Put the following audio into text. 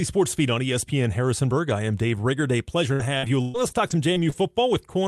sports feed on ESPN Harrisonburg. I am Dave Riggard. A pleasure to have you along. Let's talk some JMU football with corner